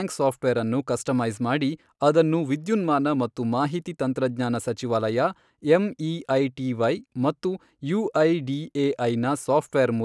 soft wear ಅನ್ನು customise ಮಾಡಿ, ಅದನ್ನು ವಿದ್ಯುನ್ಮಾನ ಮತ್ತು ಮಾಹಿತಿ ತಂತ್ರಜ್ಞಾನ ಸಚಿವಾಲಯ ಎಂಇಐಟಿವೈ ಮತ್ತು ಯಐಡಿಎಐನ ಸಾಫ್ಟ್ ವೇರ್